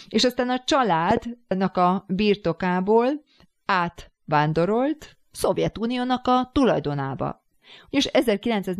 és aztán a családnak a birtokából átvándorolt Szovjetuniónak a tulajdonába. És